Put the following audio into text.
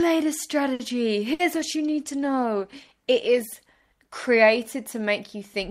latest strategy here's what you need to know it is created to make you think